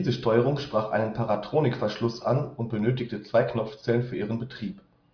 Steuerung sprach einen Paratronic-Verschluss an und benötigte zwei Knopfzellen für ihren Betrieb.